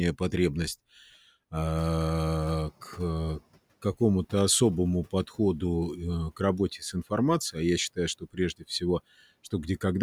потребность а, э, к какому-то особому подходу э, к работе с информацией, а я считаю, что прежде всего, что где